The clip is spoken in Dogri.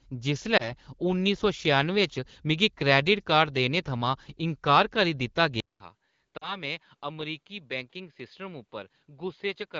जिसलै उन्नी सौ छिआनुएं च मिगी क्रैडिट कार्ड देने थमां इन्कार करी दित्ता गेआ हा में अमरीकी बैंकिंग सिस्टम उप्पर गुस्से च